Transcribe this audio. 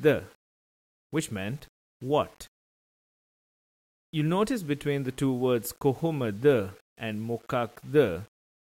which meant what. You'll notice between the two words kohomada and mokakda,